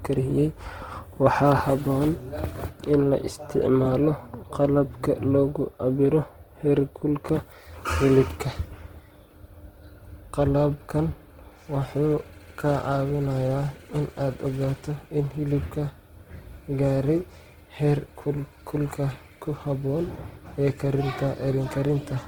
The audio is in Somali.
kariyey, waxaa habboon in la isticmaalo qalabka lagu cabbiro heerkulka hilibka. Qalabkan wuxuu kaa caawinayaa in aad ogaato in hilibka gaaray heer kulka ku habboon ee karinta,